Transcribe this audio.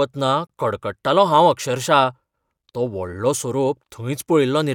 वतना कडकडटालों हांव अक्षरशा, तो व्हडलो सोरोप थंयच पळयल्लो न्ही